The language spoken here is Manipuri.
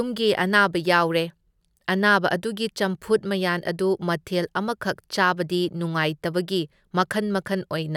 ꯌꯨꯝꯒꯤ ꯑꯅꯥꯕ ꯌꯥꯎꯔꯦ, ꯑꯅꯥꯕ ꯑꯗꯨꯒꯤ ꯆꯝꯐꯨꯠ ꯃꯌꯥꯟ ꯑꯗꯨ ꯃꯊꯦꯜ ꯑꯃꯈꯛ ꯆꯥꯕꯗꯤ ꯅꯨꯡꯉꯥꯏꯇꯕꯒꯤ ꯃꯈꯟ ꯃꯈꯟ ꯑꯣꯏꯅ